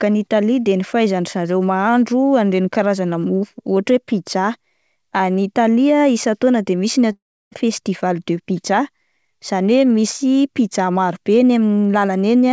an'i Italia de ny fahaizandry zareo mahandro an'ireny karazana mofo ohatra hoe pizza, any Italia isan-taona dia misy ny festival de pizza izany hoe misy pizza marobe eny amin'ny lalana eny